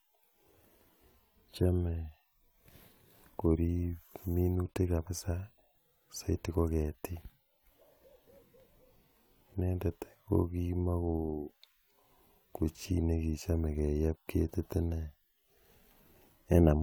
chame korip minutik kapisa, saidi ko ketik. Inendet ko ki chi ne kimakochame keyep ketit ine, en